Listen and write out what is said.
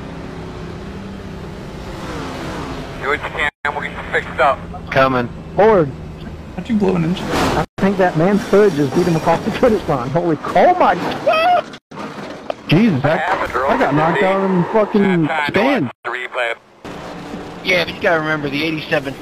as you can. We'll get you fixed up. Coming. Ford. How'd you blow an engine? I think that man's hood just beat him across the finish line. Holy, oh my God! Jesus, I, I got knocked out in the fucking stand. Yeah, but you gotta remember the 87s